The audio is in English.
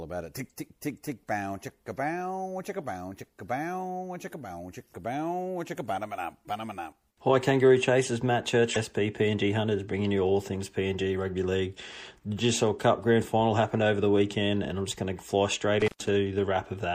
about it. Tick, tick, tick, tick, bow, chicka bow, chicka bow, chicka bow, chicka bow, chicka bow, chicka bow, banamana, Hi, Kangaroo Chasers. Matt Church SP PNG Hunters bringing you all things PNG Rugby League. The Digicel Cup Grand Final happened over the weekend, and I'm just going to fly straight into the wrap of